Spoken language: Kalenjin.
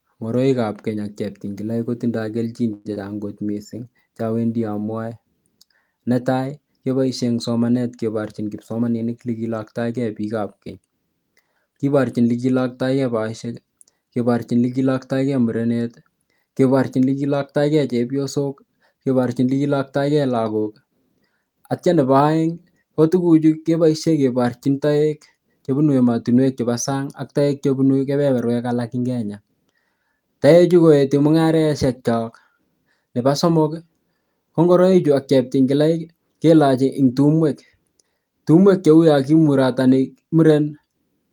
Ngoroikab keny ang cheptingilaik kotindoi kelchin chechang kot mising chawendi amwoe netai keboishe eng somanet keborchin kipsomaninik tukiekiiloktoigei piikab keny kiborchin tukiekiiloktoigei boisek keborchin ole kiiloktoigei murenet keborchin ole kiiloktoigei chepyosok keborchin ole kiiloktoigei lakok atio nebo oeng ko tukuchu keboishe keborchin toek chebunu emotinwek chebo sang ak toenk chebunu kepeperwek alak eng Kenya toechu koetu mung'areshek cho nebo somok ko ngoroik chu ak cheptingilaik kelochi eng tumwek tumwek cheu yo kimurstani murun